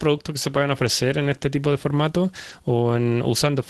productos que se puedan ofrecer en este tipo de formato o en, usando